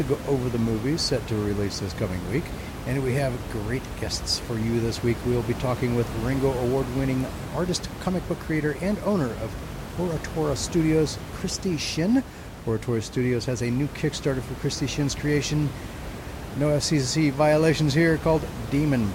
go over the movies set to release this coming week. And we have great guests for you this week. We'll be talking with Ringo Award winning artist, comic book creator, and owner of Horatora Studios, Christie Shinn. Horatora Studios has a new Kickstarter for Christie Shinn's creation no FCC violations here called Demon